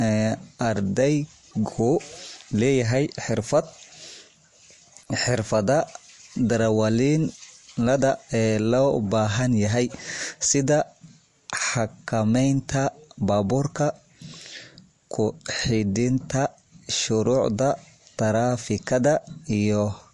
ardaygu leeyahay xirfadaha darawalnimada ee loo baahan yahay, sida xakameynta baabuurka, ku xidhnaanta shuruucda taraafikada, iyo